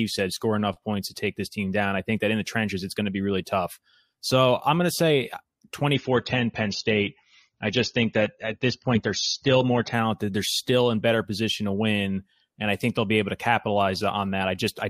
said, score enough points to take this team down. I think that in the trenches, it's going to be really tough. So I'm going to say 24 10 Penn State. I just think that at this point, they're still more talented. They're still in better position to win. And I think they'll be able to capitalize on that. I just I